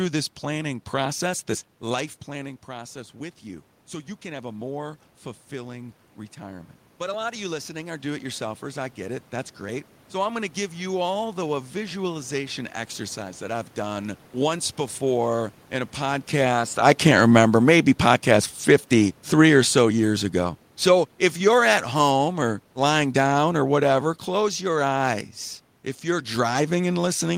this planning process, this life planning process with you, so you can have a more fulfilling retirement. But a lot of you listening are do it yourselfers. I get it. That's great. So I'm going to give you all, though, a visualization exercise that I've done once before in a podcast. I can't remember, maybe podcast 53 or so years ago. So if you're at home or lying down or whatever, close your eyes. If you're driving and listening